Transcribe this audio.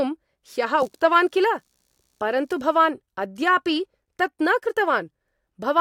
ह्यः उक्तवान् किल, परन्तु भवान् अद्यापि तत् न कृतवान्,